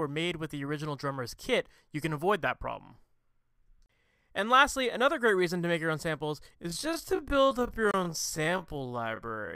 were made with the original drummer's kit, you can avoid that problem. And lastly, another great reason to make your own samples is just to build up your own sample library.